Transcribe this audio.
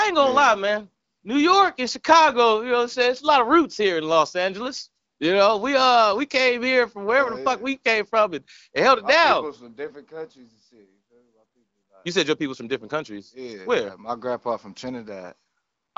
ain't gonna yeah. lie, man. New York and Chicago, you know what I'm saying? It's a lot of roots here in Los Angeles. You know, we uh we came here from wherever yeah, the fuck yeah. we came from and, and held it my down. People's from different countries and shit. You said your people's from different countries. Yeah. Where? My grandpa from Trinidad.